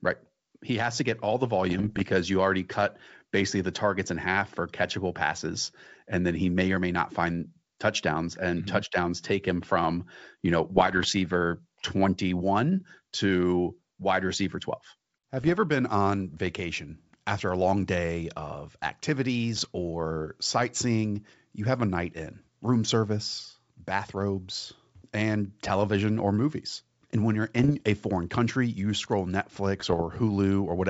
right he has to get all the volume because you already cut basically the targets in half for catchable passes and then he may or may not find touchdowns, and mm-hmm. touchdowns take him from you know wide receiver twenty one to wide receiver twelve. Have you ever been on vacation after a long day of activities or sightseeing? You have a night in, room service, bathrobes, and television or movies. And when you're in a foreign country, you scroll Netflix or Hulu or